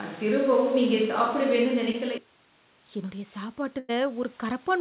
நான் திரும்பவும் இங்கே சாப்பிடுவேன்னு நினைக்கலை. என்னுடைய சாப்பாட்டுல ஒரு கரப்பான்பூச்சி